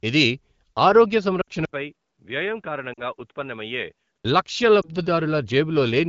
ఇది ఆరోగ్య సంరక్షణపై వ్యయం కారణంగా ఉత్పన్నమయ్యే లక్ష్య లబ్ధిదారుల జేబులో లేని